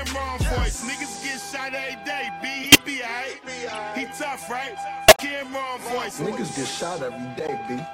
Cam'ron voice. Niggas get shot every day. B, he be alright. He tough, right? Cam'ron voice. Niggas get shot every day, B.